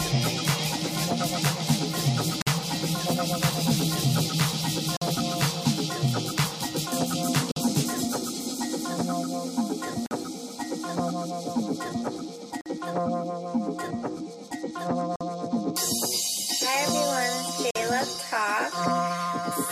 talk.